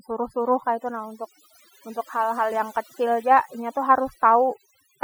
disuruh- suruh kaitu nah untuk- untuk hal- hal yang kecil ja inya tu harus tau